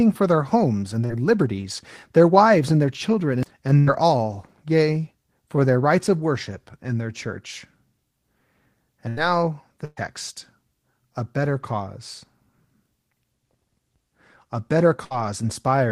for their homes and their liberties, their wives and their children and their all, yea, for their rites of worship and their church. And now the text A Better Cause. A better cause inspires